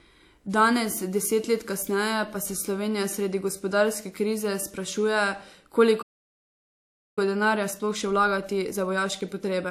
Danes, deset let kasneje, pa se Slovenija sredi gospodarske krize sprašuje, koliko denarja sploh še vlagati za vojaške potrebe.